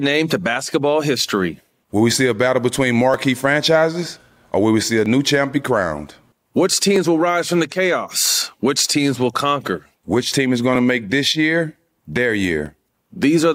name to basketball history. Will we see a battle between marquee franchises or will we see a new champ be crowned? Which teams will rise from the chaos? Which teams will conquer? Which team is going to make this year their year? These are